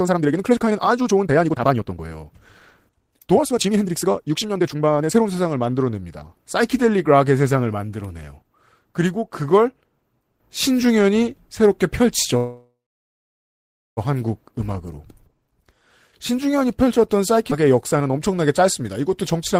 사람들에게는 클래식카이는 아주 좋은 대안이고 답안이었던 거예요. 도어스와 지미 핸드릭스가 60년대 중반에 새로운 세상을 만들어냅니다. 사이키델릭 락의 세상을 만들어내요. 그리고 그걸 신중현이 새롭게 펼치죠. 한국 음악으로. 신중현이 펼쳤던 사이키델릭 락의 역사는 엄청나게 짧습니다. 이것도 정치랑